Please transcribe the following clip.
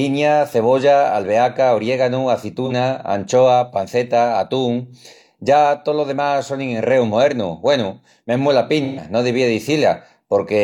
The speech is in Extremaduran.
piña, cebolla, albeaca, oriéganu, azitunas, anchoas, panceta, atún. Ya tolo demás sonin enreus moernus, güenu, mesmu la piña no devía d'izí-la porque